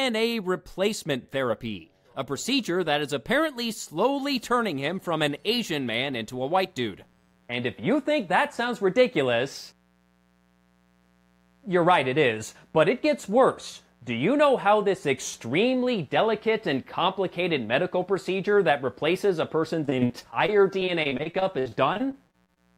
DNA replacement therapy, a procedure that is apparently slowly turning him from an Asian man into a white dude. And if you think that sounds ridiculous, you're right, it is, but it gets worse. Do you know how this extremely delicate and complicated medical procedure that replaces a person's entire DNA makeup is done?